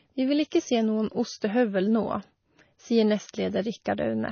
Vi vil ikke se noen ostehøvel nå , sier nestleder Richard Aune.